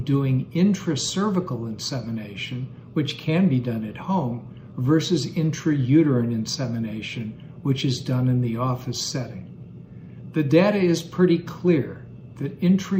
doing intracervical insemination, which can be done at home, versus intrauterine insemination, which is done in the office setting. The data is pretty clear that